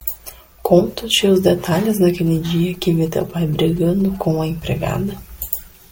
conto-te os detalhes daquele dia que vi teu pai brigando com a empregada?